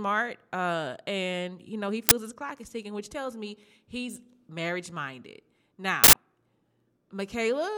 smart. Uh, and you know he feels his clock is ticking, which tells me he's marriage minded. Now, Michaela,